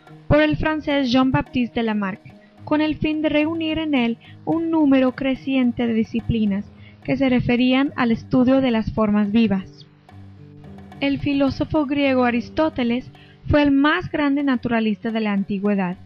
por el francés Jean-Baptiste Lamarck, con el fin de reunir en él un número creciente de disciplinas que se referían al estudio de las formas vivas. El filósofo griego Aristóteles fue el más grande naturalista de la antigüedad.